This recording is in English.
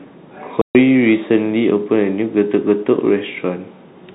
Kory recently opened A New Getuk Getuk Restaurant